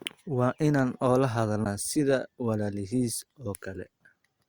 Waa inaan ula hadalnaa sida walaalihiis oo kale.